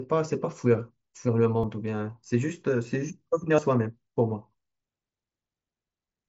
pas, c'est pas fuir, fuir le monde ou bien, c'est juste, euh, c'est juste revenir à soi-même, pour moi.